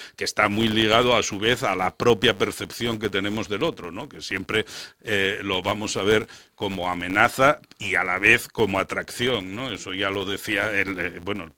Que está muy ligado a su vez a la propia percepción que tenemos del otro, ¿no? Que siempre eh, lo vamos a ver como amenaza y a la vez como atracción, ¿no? Eso ya lo decía el, eh, bueno, el